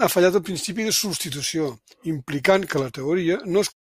ha fallat el principi de substitució, implicant que la teoria no es